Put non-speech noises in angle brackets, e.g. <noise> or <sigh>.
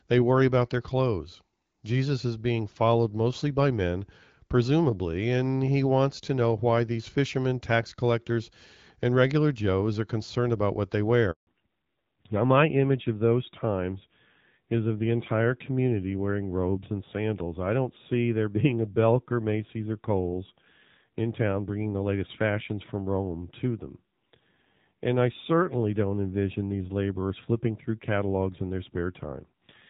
they worry about their clothes. Jesus is being followed mostly by men presumably, and he wants to know why these fishermen, tax collectors, and regular Joes are concerned about what they wear. Now, my image of those times is of the entire community wearing robes and sandals. I don't see there <laughs> being a Belk or Macy's or Kohl's in town bringing the latest fashions from Rome to them. And I certainly don't envision these laborers flipping through catalogs in their spare time.